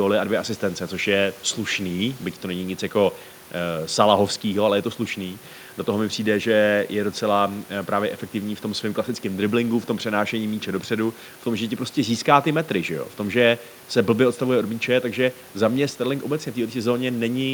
góly a 2 asistence, což je slušný, byť to není nic jako eh, Salahovskýho, ale je to slušný. Do toho mi přijde, že je docela eh, právě efektivní v tom svém klasickém driblingu, v tom přenášení míče dopředu, v tom, že ti prostě získá ty metry, že jo? v tom, že se blbě odstavuje od míče, takže za mě Sterling obecně v této sezóně není